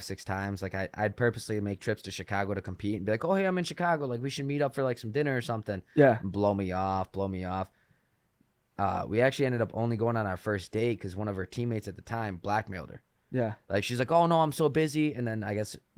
six times. Like I I'd purposely make trips to Chicago to compete and be like, oh hey, I'm in Chicago. Like we should meet up for like some dinner or something. Yeah, and blow me off, blow me off. Uh, we actually ended up only going on our first date because one of her teammates at the time blackmailed her. Yeah. Like she's like, oh no, I'm so busy. And then I guess